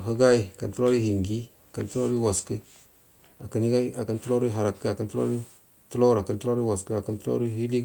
tuloryuhigai akkan tuloryu hirji akkan tuloryu harakə akan tuloryu tulor akkan tulor yu waskə akkan tuloryu hilgan